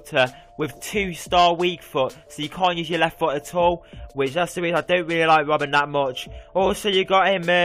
footer with two star weak foot, so you can't use your left foot at all, which that's the reason I don't really like Robin that much. Also, you got him,